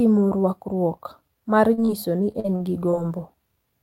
timo rwakruok mar nyiso ni en gi gombo,